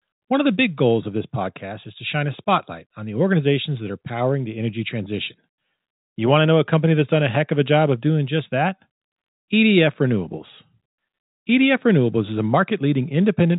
one of the big goals of this podcast is to shine a spotlight on the organizations that are powering the energy transition. You want to know a company that's done a heck of a job of doing just that? EDF Renewables. EDF Renewables is a market leading independent